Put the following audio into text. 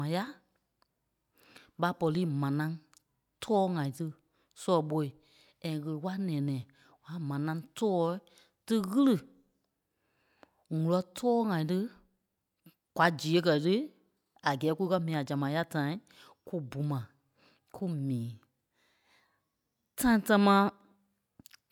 sama-ya ɓa pɔ̂ri manai tɔɔ-ŋai tí sɔ́ɔ-ɓoi and ɣele-wala nɛ̃ɛ-nɛ̃ɛ kwa manai tɔ́ɔ tí ɣili wúlɔ tɔɔ-ŋai tí kúa zeêi kɛ́ tí a gɛɛ kukɛ mii a zama ya tãi kú bú mai kú mii. Tãi támaa